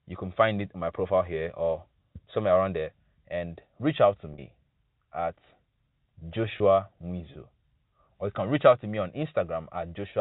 You can find it in my profile here or somewhere around there and reach out to me at Joshua Nwizu. Or you can reach out to me on Instagram at Joshua